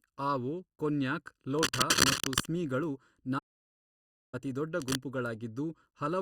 ಆವೋ, ಕೊನ್ಯಾಕ್, ಲೋಠಾ ಮತ್ತು ಸ್ಮಿಗಳು ಅತಿದೊಡ್ಡ ಗುಂಪುಗಳಾಗಿದ್ದು,